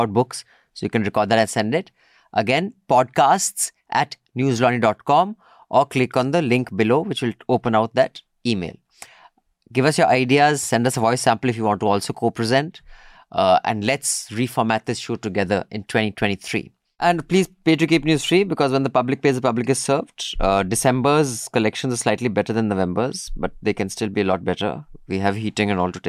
about books, so you can record that and send it. Again, podcasts at newslaundry.com or click on the link below, which will open out that email. Give us your ideas, send us a voice sample if you want to also co present, uh, and let's reformat this show together in 2023. And please pay to keep news free because when the public pays, the public is served. Uh, December's collections are slightly better than November's, but they can still be a lot better. We have heating and all to